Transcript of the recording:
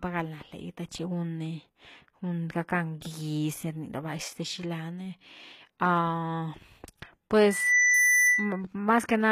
pa gal nalde gy te chi gun ni gackan gigiz ni rni rava xilani pues mas que nada